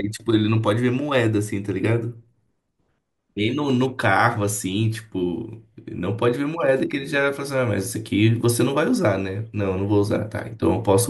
tipo, ele não pode ver moeda, assim, tá ligado? Nem no, no carro, assim, tipo, não pode ver moeda que ele já fala assim, ah, mas isso aqui você não vai usar, né? Não, eu não vou usar, tá? Então eu posso